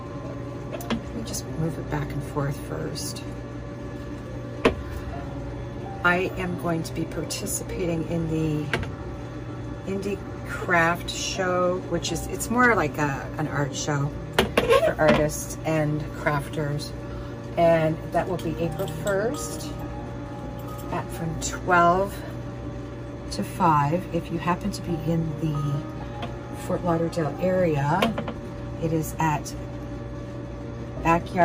let me just move it back and forth first. I am going to be participating in the Indie Craft Show, which is, it's more like a, an art show for artists and crafters. And that will be April 1st at from 12 to 5. If you happen to be in the Fort Lauderdale area, it is at Backyard